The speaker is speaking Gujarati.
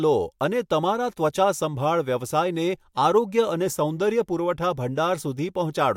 લો અને તમારા ત્વચા સંભાળ વ્યવસાયને આરોગ્ય અને સૌંદર્ય પુરવઠા ભંડાર સુધી પહોંચાડો.